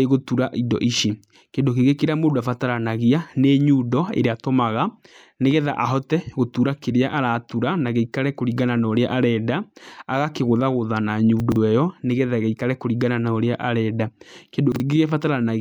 gũtura indo ici. Kĩndũ kĩngĩ kĩrĩa mũndũ abataranagia nĩ nyundo ĩrĩa atũmaga, nĩgetha ahote gũtura kĩrĩa aratura na gĩikare kũringana na ũrĩa arenda, agakĩgũthagũtha na nyundo ĩyo nĩgetha gĩikare kũringana na ũrĩa arenda. Kĩndũ kĩngĩ gĩbataranagia